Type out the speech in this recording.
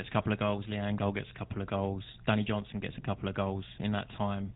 gets a couple of goals, Lee Angol gets a couple of goals, Danny Johnson gets a couple of goals. In that time,